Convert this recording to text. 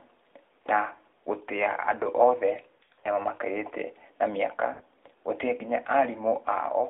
ta gũtĩa andũ othe arĩa mamakĩrĩte na mĩaka, gũtĩa kinya arimũ ao,